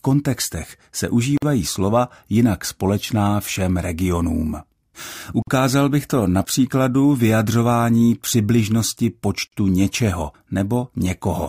kontextech se užívají slova jinak společná všem regionům. Ukázal bych to na příkladu vyjadřování přibližnosti počtu něčeho nebo někoho.